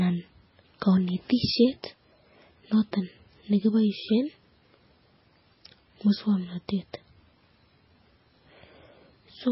kanetisyet noton nekiboisyen miswoknotet